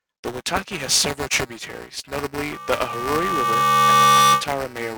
The Waitaki has several tributaries, notably the Ahuriri River and the Hakataramea